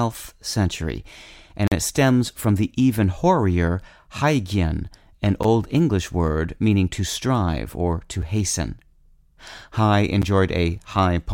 12th century, and it stems from the even hoarier hīgian, an Old English word meaning to strive or to hasten. Hie enjoyed a high